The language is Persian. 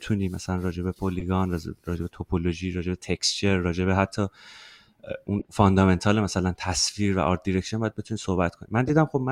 بتونی مثلا راجع به پلیگان راجع به توپولوژی راجع به تکسچر راجع به حتی اون فاندامنتال مثلا تصویر و آرت دیرکشن باید بتونی صحبت کنی من دیدم خب من